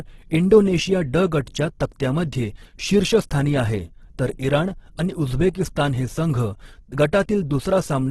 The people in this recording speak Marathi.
इंडोनेशिया ड गटच्या तक्त्यामध्ये शीर्षस्थानी आहे, तर इराण आणि उझबेकिस्तान हे संघ गटातील दुसरा सामना